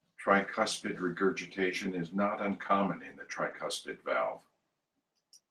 Tricuspid regurgitation is not uncommon in the tricuspid valve.